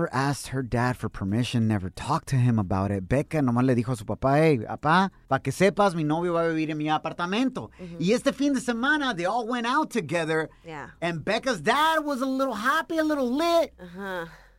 asked her dad for permission, never talked to him about it. Becca nomás le dijo a su papá, hey, papá, para que sepas, mi novio va a vivir en mi apartamento. Mm-hmm. Y este fin de semana, they all went out together. Yeah. And Becca's dad was a little happy, a little lit. Uh-huh.